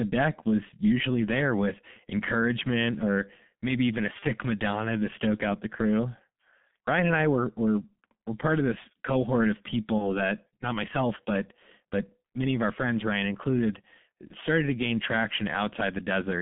the deck was usually there with encouragement or maybe even a sick Madonna to stoke out the crew. Ryan and I were were were part of this cohort of people that not myself, but but many of our friends, Ryan included, started to gain traction outside the desert.